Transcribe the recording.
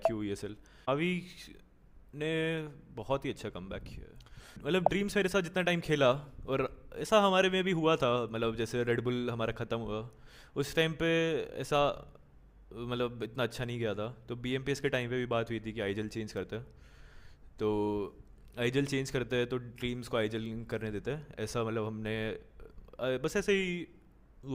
Q E S L अभी ने बहुत ही अच्छा कम बैक किया मतलब ड्रीम्स मेरे साथ जितना टाइम खेला और ऐसा हमारे में भी हुआ था मतलब जैसे रेडबुल हमारा ख़त्म हुआ उस टाइम पे ऐसा मतलब इतना अच्छा नहीं गया था तो बी के टाइम पे भी बात हुई थी कि आई चेंज करते तो आईजल चेंज करते हैं तो ड्रीम्स तो को आईजल करने देते हैं ऐसा मतलब हमने बस ऐसे ही